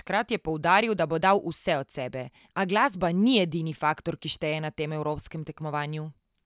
večkrat je poudaril, da bo dal vse od sebe, a glasba ni edini faktor, ki šteje na tem evropskem tekmovanju.